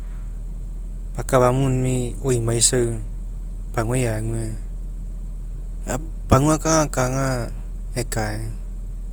" akafamu anunimi oimaisau paguai ague a pagua kagakaga ekaega